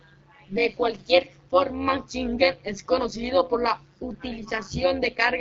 De cualquier forma, Shingen es conocido por la utilización de cargas